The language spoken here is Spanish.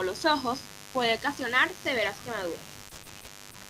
los ojos, puede ocasionar severas quemaduras.